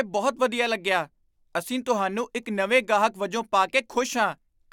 ਬਹੁਤ ਵਧੀਆ ਲੱਗਿਆ! ਅਸੀਂ ਤੁਹਾਨੂੰ ਇੱਕ ਨਵੇਂ ਗਾਹਕ ਵਜੋਂ ਪਾ ਕੇ ਖੁਸ਼ ਹਾਂ।